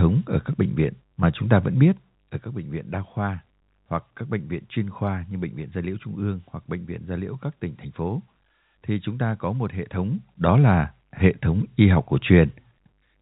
thống ở các bệnh viện mà chúng ta vẫn biết ở các bệnh viện đa khoa hoặc các bệnh viện chuyên khoa như bệnh viện gia liễu trung ương hoặc bệnh viện gia liễu các tỉnh thành phố thì chúng ta có một hệ thống đó là hệ thống y học cổ truyền